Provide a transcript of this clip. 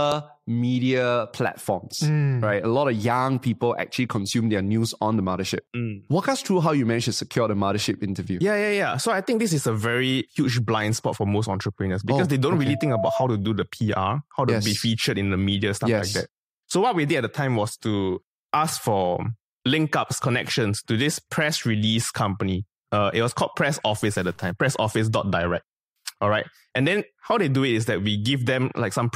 media platforms, mm. right? A lot of young people actually consume their news on the mothership. Mm. Walk us through how you managed to secure the mothership interview. Yeah, yeah, yeah. So I think this is a very huge blind spot for most entrepreneurs because oh, they don't okay. really think about how to do the PR, how to yes. be featured in the media, stuff yes. like that. So what we did at the time was to asked for link ups, connections to this press release company. Uh, it was called Press Office at the time, Press Office Direct. All right. And then how they do it is that we give them like some